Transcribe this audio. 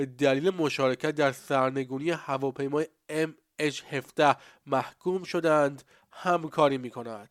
دلیل مشارکت در سرنگونی هواپیمای MH17 محکوم شدند همکاری می کند.